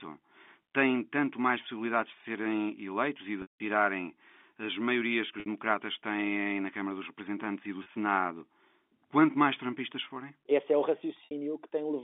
têm tanto mais possibilidades de serem eleitos e de retirarem as maiorias que democratas têm na Câmara dos Representantes e do Senado, quanto mais trumpistas forem? Esse é o raciocínio que tem